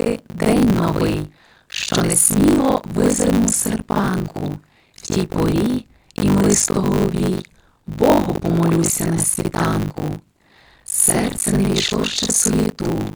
День новий, що несміло визирну серпанку, в тій порі і млисто голубій, Богу помолюся на світанку. Серце не війшло ще в суєту,